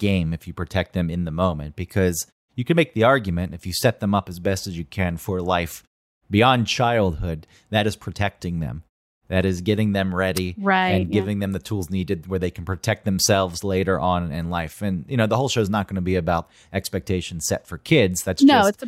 game if you protect them in the moment because you can make the argument if you set them up as best as you can for life beyond childhood that is protecting them that is getting them ready right, and giving yeah. them the tools needed where they can protect themselves later on in life and you know the whole show is not going to be about expectations set for kids that's no, just, it's a,